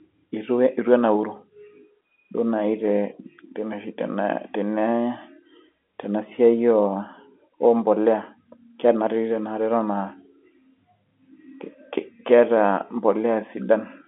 itu enauru duo naaji tenoshi tena, tenasiai oompoleya kenaterit tenakata eton aa kee keeta mpoleya sidan